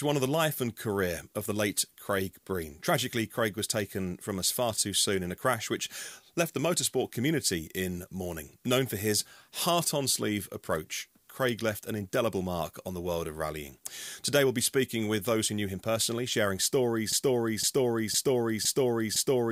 one of the life and career of the late Craig Breen. Tragically, Craig was taken from us far too soon in a crash which left the motorsport community in mourning. Known for his heart on sleeve approach Craig left an indelible mark on the world of rallying. Today, we'll be speaking with those who knew him personally, sharing stories